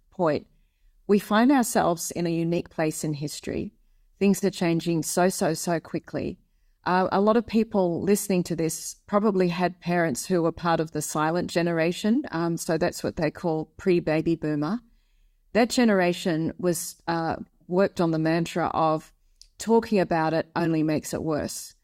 point, we find ourselves in a unique place in history. Things are changing so, so, so quickly. Uh, a lot of people listening to this probably had parents who were part of the silent generation. Um, so that's what they call pre baby boomer that generation was uh, worked on the mantra of talking about it only makes it worse.